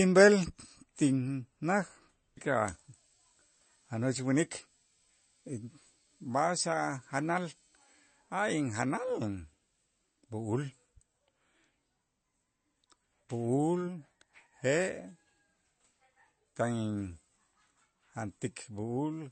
inb'el tinnaj que a' nojoch winik b'a'ax a' janal a injanal b'u'ul b'u'ul, je' tan injantik b'u'ul